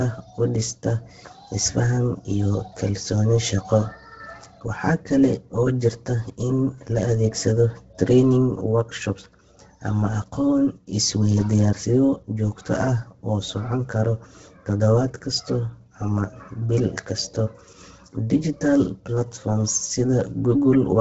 ah u dhistaa is-faham iyo kalsooni shaqo. Waxaa kale oo jirta in la adeegsado training workshops ama aqoon-is-weydaarsiyo joogto ah oo socon kara toddobaad kasta ama bil kasta. Digital platforms sida Google